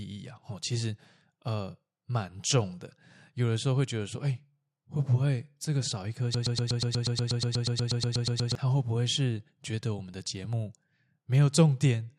义啊，哦，其实呃，蛮重的。有的时候会觉得说，哎，会不会这个少一颗它会不会是觉得我们的节目没有重点，